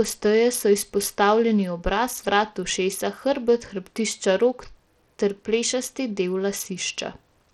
Najpogosteje so izpostavljeni obraz, vrat, ušesa, hrbet, hrbtišča rok ter plešasti del lasišča.